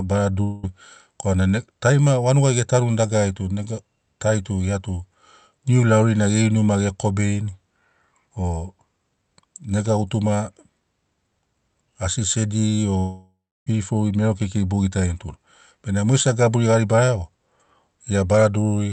bara dururi korana tarima vanuḡai ḡetanuni dagarari tu nega tari tu ḡia tu niu lauri na ḡeri numa ḡekoberini o nega ḡutuma asi sediri o firifouri mero keikeiri buḡitarini tu bena moḡesina gaburi ḡari bara iaḡo ḡia bara dururi